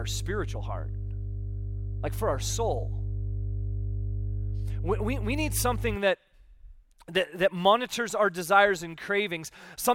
our spiritual heart. Like for our soul. We, we, we need something that that, that monitors our desires and cravings, something